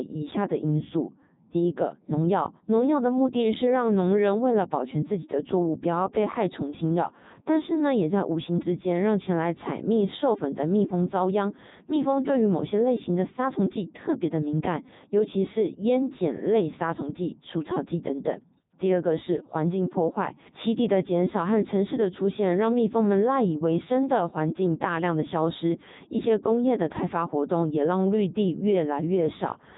以下的因素：第一个，农药。农药的目的是让农人为了保全自己的作物，不要被害虫侵扰，但是呢，也在无形之间让前来采蜜授粉的蜜蜂遭殃。蜜蜂对于某些类型的杀虫剂特别的敏感，尤其是烟碱类杀虫剂、除草剂等等。第二个是环境破坏，栖地的减少和城市的出现，让蜜蜂们赖以为生的环境大量的消失。一些工业的开发活动也让绿地越来越少。